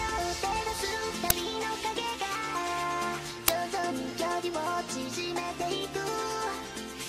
距離を縮めていく波の